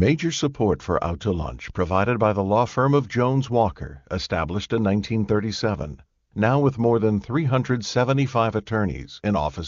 Major support for Out to Lunch provided by the law firm of Jones Walker, established in 1937, now with more than 375 attorneys in offices